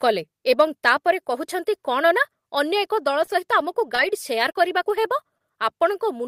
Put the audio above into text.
କଲେ ଏବଂ, ତା' ପରେ କହୁଛନ୍ତି କ'ଣ ନା ଅନ୍ୟ ଏକ ଦଳ ସହିତ ଆମକୁ ଗାଇଡ୍ ସେୟାର୍ କରିବାକୁ ହେବ। ଆପଣଙ୍କ ମୁଣ୍ଡ